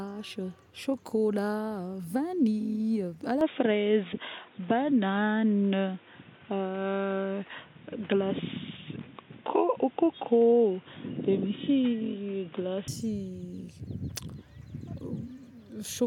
chocolat, vanille, à la fraise, banane˂ hesitation˃ glasy au coco de misy glasy˂ noises˃